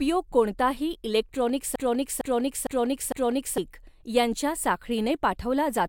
उपयोग कोणताही इलेक्ट्रॉनिक एक यांच्या साखळीने पाठवला